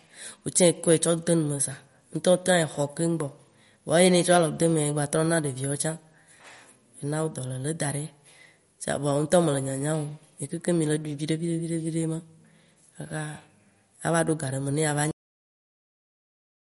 wò tsã ye kɔe tsɔ de nu me zã, wò ŋtɔ tsã exɔ keŋgbɔ, vɔ eyi ne etsɔ alɔ de emea, egba trɔ na ɖeviawo tsã. Ena wo dɔlele da ɖi voa wo ŋtɔ mele nyanya mɔ. Mìa keŋkeŋ mì le ɖui viɖe viɖe viɖe viɖe ma kakaaa ava ɖo gaɖeme ne ava